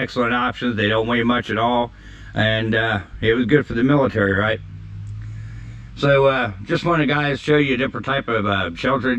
excellent options. They don't weigh much at all. And uh, it was good for the military, right? So uh, just wanted to guys show you a different type of uh, shelter that